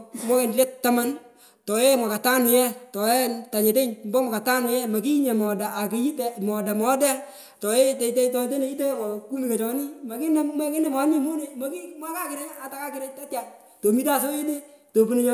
mwakenichu le taman tole mwaka tano ye nyetenyu ombo mwaka tano ye mokiyu nye teta moda tote toteno ye yitoi mwaka kumi choni mokinam mokinomwanunye monung moki atakakurel tatiaa tomitanso so yetee topuno